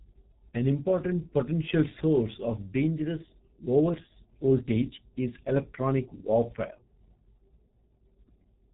An important potential source of dangerous overvoltage is electronic warfare.